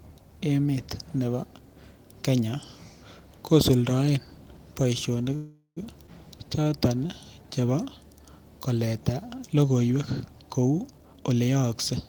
emet nebo Kenya kisuldoen boishonik choton chebo koleta lokoiwek kou ole yoksei